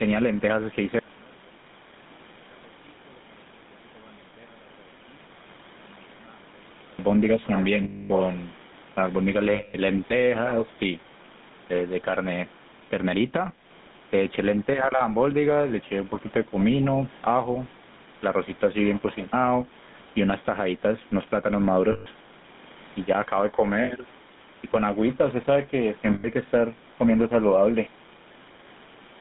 tenía lentejas es que hice el almuerzo. Y cogí el arrocito, lo calenté un poquito con la lenteja, la revolví y me hice unas ambol- albóndigas también. Con las albóndigas les lentejas, sí. de, de carne ternerita. Le eché lenteja a la albóndiga, le eché un poquito de comino, ajo, el arrocito así bien cocinado y unas tajaditas, unos plátanos maduros. Y ya acabo de comer. Y con agüita, usted sabe que siempre hay que estar comiendo saludable.